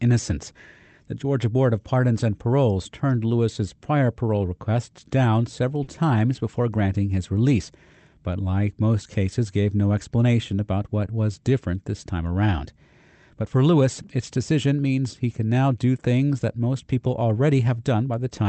innocence. The Georgia Board of Pardons and Paroles turned Lewis's prior parole requests down several times before granting his release, but like most cases, gave no explanation about what was different this time around. But for Lewis, its decision means he can now do things that most people already have done by the time